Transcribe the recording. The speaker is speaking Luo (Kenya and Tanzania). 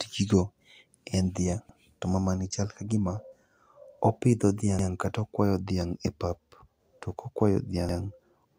butgigo en dhiang'. To mamani chal mkagima opidho dhiang' kata okwayo dhiang' e pap to ka okwayo dhiang',